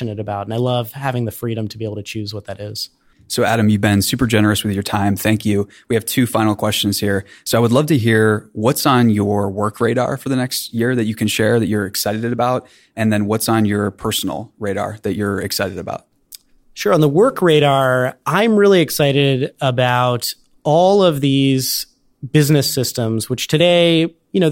about. And I love having the freedom to be able to choose what that is. So, Adam, you've been super generous with your time. Thank you. We have two final questions here. So, I would love to hear what's on your work radar for the next year that you can share that you're excited about, and then what's on your personal radar that you're excited about. Sure. On the work radar, I'm really excited about all of these business systems, which today, you know,